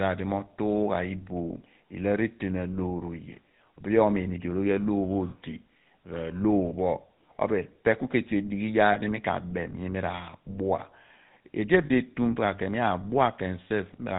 maadi mootugha iboom ilo areten oye ro bile omiin ipe ologhi awor pho odi bo r´ahwor pho kobo epe ku ke the edighi iyaar di mi ka abem nyi mi ra bua edi ebile etum pa po mi adua ken sef mi ra